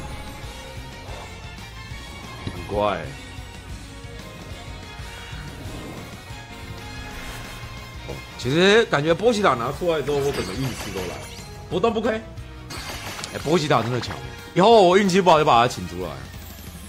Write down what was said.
怪，其实感觉波奇塔拿出来之后，我整个运气都来，我都不亏。哎，波奇塔真的强，后我运气不好就把他请出来，